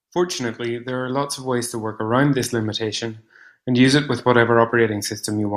Fortunately, there are lots of ways to work around this limitation and use it with whatever operating system you